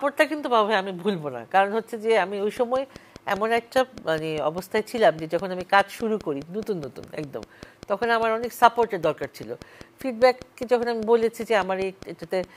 সাপোর্টটা কিন্তু বাবা আমি ভুলবো না কারণ হচ্ছে যে আমি ওই সময় এমন একটা মানে অবস্থায় ছিলাম যে যখন আমি কাজ শুরু করি নতুন নতুন একদম তখন আমার অনেক সাপোর্টের দরকার ছিল ফিডব্যাককে যখন আমি বলেছি যে আমার এটাতে